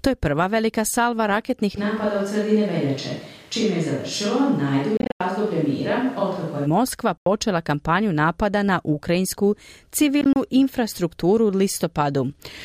To je prva velika salva raketnih napada od sredine veljače, čime je završilo najdulje razdoblje mira otkako je Moskva počela kampanju napada na ukrajinsku civilnu infrastrukturu u listopadu.